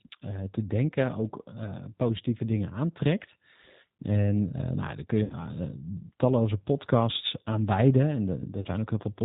te denken ook positieve dingen aantrekt. En eh, nou, daar kun je eh, talloze podcasts aan wijden. En er zijn ook heel veel